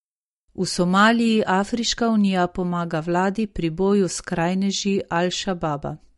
V Somaliji Afriška unija pomaga vladi pri boju s skrajneži Al Šababa.